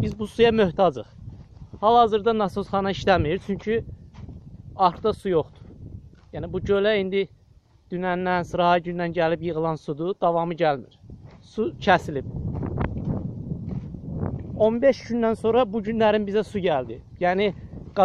biz bu suya möhtacıq. Hal-hazırda nasosxana işləmir, çünki arxda su yoxdur. Yəni bu gölə indi dünəndən, sırağa gündən gəlib yığılan sudur, davamı gəlmir. Su kəsilib. 15 gündən sonra bu günlərin bizə su gəldi. Yəni